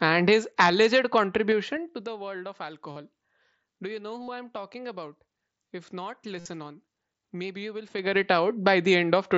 and his alleged contribution to the world of alcohol. Do you know who I'm talking about? If not, listen on. Maybe you will figure it out by the end of